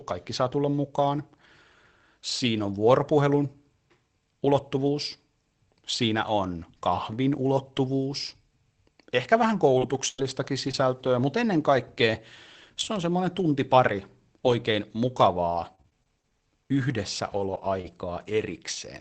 kaikki saa tulla mukaan. Siinä on vuoropuhelun ulottuvuus, siinä on kahvin ulottuvuus, ehkä vähän koulutuksellistakin sisältöä, mutta ennen kaikkea se on semmoinen tunti pari oikein mukavaa yhdessäoloaikaa erikseen.